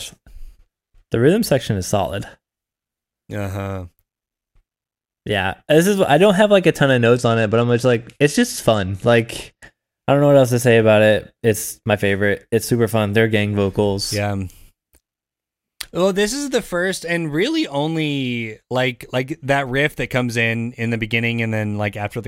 The rhythm section is solid. Uh huh. Yeah, this is. I don't have like a ton of notes on it, but I'm just like, it's just fun. Like, I don't know what else to say about it. It's my favorite. It's super fun. They're gang vocals. Yeah. Well, this is the first and really only like like that riff that comes in in the beginning and then like after the